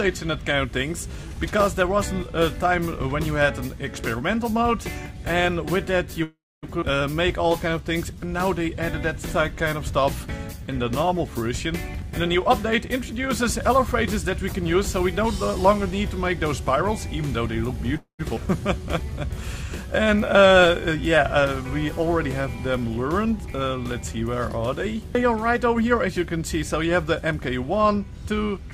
updates and that kind of things because there was a time uh, when you had an experimental mode and with that you can uh, make all kind of things and now they added that kind of stuff in the normal version. And the new update introduces phrases that we can use so we no longer need to make those spirals, even though they look beautiful. and uh, uh, yeah, uh, we already have them learned. Uh, let's see, where are they? They are right over here as you can see, so you have the MK1, 2,